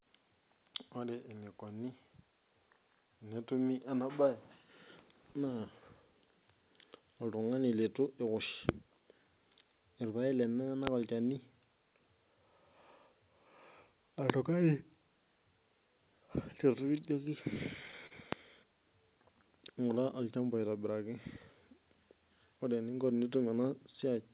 Ore enikoni tenetumi enabaye naa oltung'ani litu eosh irpaek lenyenak olchani, oltung'ani litu iing'orr olchamba aitobiraki, ore eninko enitum ena siai